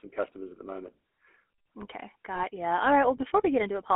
some customers at the moment. Okay, got yeah. All right. Well, before we get into it, Paul,